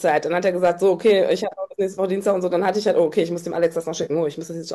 Zeit. Dann hat er gesagt, so, okay, ich habe nächste Woche Dienstag und so. Dann hatte ich halt, oh, okay, ich muss dem Alex das noch schicken. Oh, ich muss das jetzt